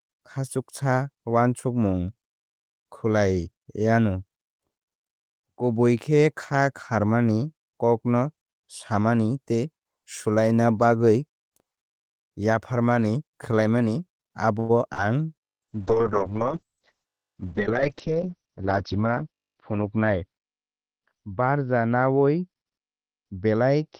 khachuksa wansukmung khwlaiyano. Kubui khe khá khármani kókno samani tei swlaina bagwi yapharmani khlaimani abo ang dolrok no belai khe lachima phunuknai. Barja nawi belai